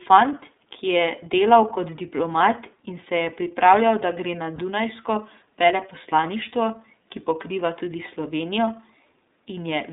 fant, ki je delal kot diplomat in se je pripravljal, da gre na dunajsko veleposlaništvo, ki pokriva tudi Slovenijo, in je